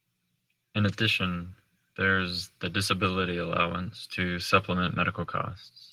In addition, there is the Disability Allowance, to supplement medical costs.